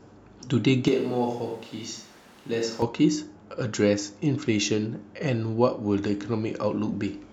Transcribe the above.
do they get more hawkish less hawkish address inflation and what will the economic outlook be